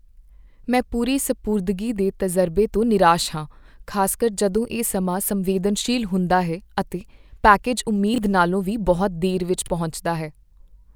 ਮੈਂ ਪੂਰੀ ਸਪੁਰਦਗੀ ਦੇ ਤਜ਼ਰਬੇ ਤੋਂ ਨਿਰਾਸ਼ ਹਾਂ, ਖ਼ਾਸਕਰ ਜਦੋਂ ਇਹ ਸਮਾਂ ਸੰਵੇਦਨਸ਼ੀਲ ਹੁੰਦਾ ਹੈ ਅਤੇ ਪੈਕੇਜ ਉਮੀਦ ਨਾਲੋਂ ਵੀ ਬਹੁਤ ਦੇਰ ਵਿੱਚ ਪਹੁੰਚਦਾ ਹੈ।